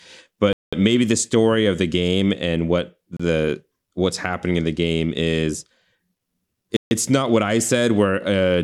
But maybe the story of the game and what the what's happening in the game is it's not what I said, where uh,